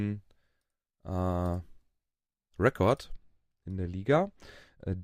äh, Rekord in der Liga. Äh,